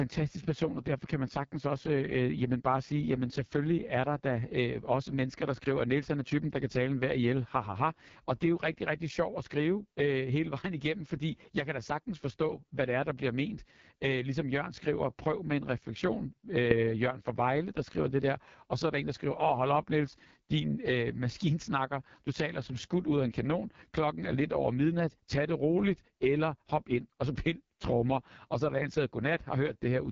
fantastisk person, og derfor kan man sagtens også øh, jamen bare sige, jamen selvfølgelig er der da øh, også mennesker, der skriver, at Niels han er typen, der kan tale en hver ihjel, ha, ha, ha. og det er jo rigtig, rigtig sjovt at skrive øh, hele vejen igennem, fordi jeg kan da sagtens forstå, hvad det er, der bliver ment. Øh, ligesom Jørgen skriver, prøv med en refleksion, øh, Jørgen fra Vejle, der skriver det der, og så er der en, der skriver, åh, hold op Niels, din øh, maskinsnakker, du taler som skudt ud af en kanon, klokken er lidt over midnat, tag det roligt, eller hop ind og også pind, trommer, og så er der ansat godnat, har hørt det her